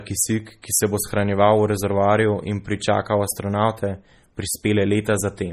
kisik, ki se bo shranjeval v rezervoarju in pričakal astronavte, prispele leta zatem.